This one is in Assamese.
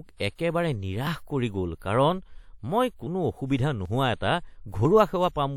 একেবাৰে নিৰাশ কৰি গ'ল কাৰণ মই কোনো অসুবিধা নোহোৱা এটা ঘৰুৱা সেৱা পাম